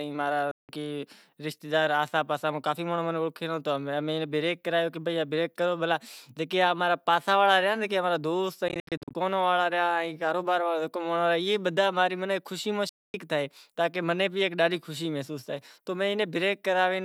بدہا ماں ری خوشی میں شریک تھیں تو منیں بھی ڈاڈھی خوشی محسوس تھی میں اینے بریک